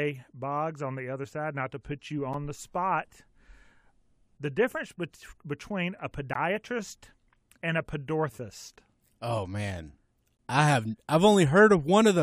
Boggs on the other side, not to put you on the spot the difference bet- between a podiatrist and a pedorthist. Oh man. I have I've only heard of one of